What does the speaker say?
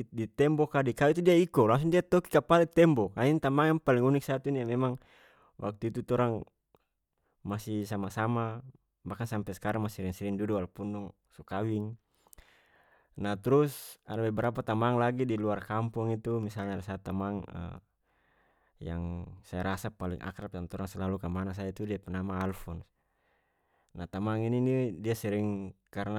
di tembok ka di kayu itu dia iko langsung dia toki kapala itu tembok ini tamang yang paling unik satu ini memang waktu itu torang masih sama-sama bahkan sampe skarang masih sering-sering dudu walaupun dong so kawing nah trus ada beberapa tamang lagi di luar kampong itu misalnya saya tamang yang saya rasa paling akrab yang torang slalu kamana saja itu dia pe nama alfons nah tamang ini ni dia sering karena